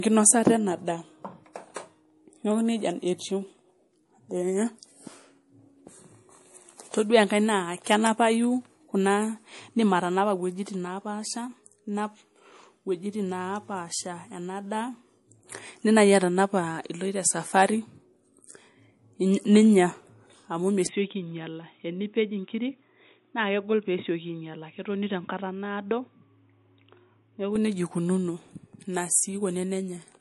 enkinosota ena daa, neaku neja naa etiu. Itodua enkae naa kenapaiyu kunaa indim atanpa wejitin napaasha, inap wejitin napaasha ena daa, indim naii atanapa iloto safari ninya amu meisioki ainyala, enipej inkiri naa kegol peesioki ainyala, ketoni te nkata naodo, naaku neja eikununo ina sii nkuna enyenye.